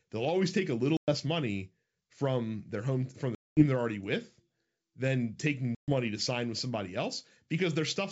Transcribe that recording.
they'll always take a little less money from their home from the they're already with than taking money to sign with somebody else because their stuff's